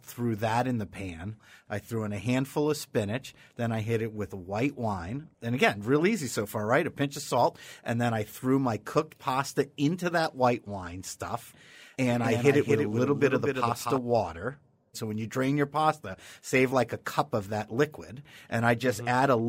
threw that in the pan. I threw in a handful of spinach. Then I hit it with white wine. And again, real easy so far, right? A pinch of salt. And then I I threw my cooked pasta into that white wine stuff and I hit it with a little bit of the pasta water. So when you drain your pasta, save like a cup of that liquid, and I just mm-hmm. add a